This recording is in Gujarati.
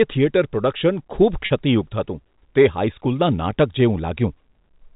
થિયેટર પ્રોડક્શન ખૂબ ક્ષતિયુક્ત હતું. તે હાઈ સ્કૂલના નાટક જેવું લાગ્યું.